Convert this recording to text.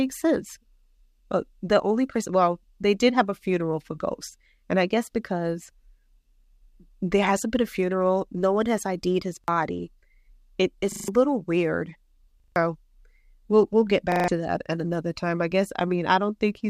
make sense. Uh, the only person well, they did have a funeral for Ghost. And I guess because there hasn't been a funeral, no one has ID'd his body. It it's a little weird. So we'll we'll get back to that at another time. I guess I mean I don't think he's